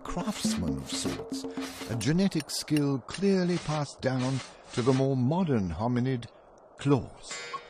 craftsman of sorts, a genetic skill clearly passed down to the more modern hominid, Claus.